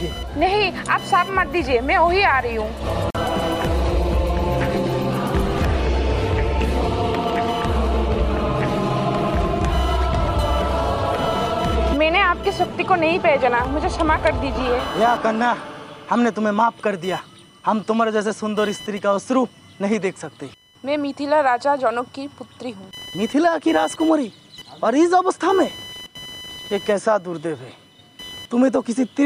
नहीं आप साफ मत दीजिए मैं वही आ रही हूँ की शक्ति को नहीं पहचाना मुझे क्षमा कर दीजिए या कन्या हमने तुम्हें माफ कर दिया हम तुम्हारे जैसे सुंदर स्त्री का अश्रु नहीं देख सकते मैं मिथिला राजा जनक की पुत्री हूँ मिथिला की राजकुमारी और इस अवस्था में ये कैसा दुर्देव है तुम्हें तो किसी